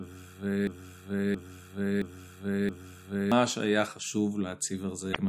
ובשבילו, ממש היה חשוב להציב הרזייה